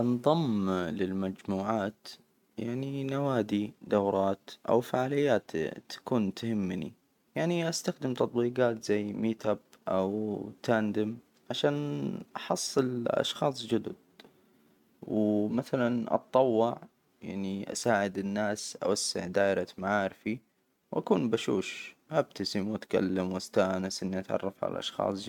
انضم للمجموعات، يعني نوادي، دورات، أو فعاليات تكون تهمني، يعني أستخدم تطبيجات زي ميت أب أو تاندم عشان أحصل أشخاص جدد، و مثلا أتطوع يعني أساعد الناس، أوسع دائرة معارفي، وأكون بشوش، أبتسم وأتكلم وأستأنس إني أتعرف على أشخاص